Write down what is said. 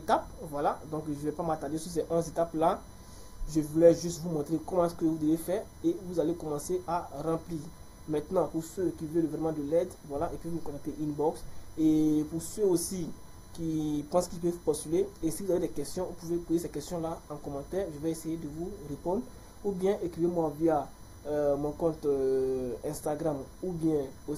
étapes. Voilà. Donc je vais pas m'attarder sur ces 11 étapes là. Je voulais juste vous montrer comment est ce que vous devez faire et vous allez commencer à remplir. Maintenant, pour ceux qui veulent vraiment de l'aide, voilà, et puis vous me inbox. Et pour ceux aussi qui pensent qu'ils peuvent postuler, et si vous avez des questions, vous pouvez poser ces questions-là en commentaire. Je vais essayer de vous répondre. Ou bien écrivez-moi via euh, mon compte euh, Instagram ou bien